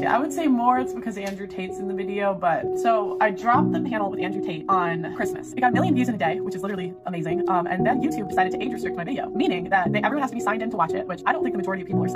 I would say more it's because Andrew Tate's in the video, but so I dropped the panel with Andrew Tate on Christmas. It got a million views in a day, which is literally amazing. Um, and then YouTube decided to age restrict my video, meaning that they everyone has to be signed in to watch it, which I don't think the majority of people are